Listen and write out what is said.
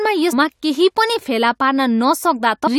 यसको ठाउँमा केही पनि फेला पार्न नसक्दा